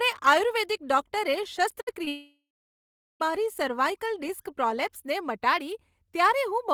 આયુર્વેદિક ડૉક્ટરે શસ્ત્રક્રિયાની મારી cervical disc પ્રોલેપ્સને મટાડી, ત્યારે હું